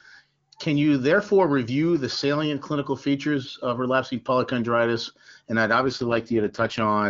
can you therefore review the salient clinical features of relapsing polychondritis? And I'd obviously like you to touch on